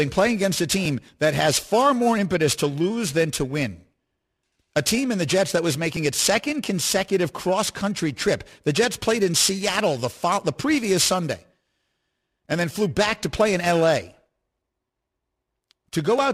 playing against a team that has far more impetus to lose than to win. A team in the Jets that was making its second consecutive cross country trip. The Jets played in Seattle the, fo- the previous Sunday and then flew back to play in LA. To go out